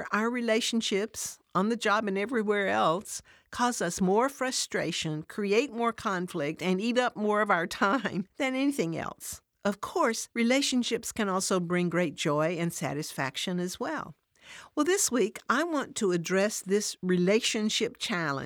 our relationships on the job and everywhere else cause us more frustration, create more conflict, and eat up more of our time than anything else. Of course, relationships can also bring great joy and satisfaction as well. Well, this week, I want to address this relationship challenge